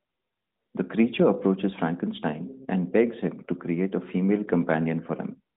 The creature approaches Frankenstein and begs him to create a female companion for him.